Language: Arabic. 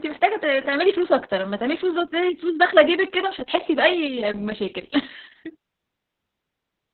محتاجه ت- تعملي فلوس اكتر لما تعملي فلوس بقى تلاقي فلوس داخله جيبك كده مش هتحسي باي مشاكل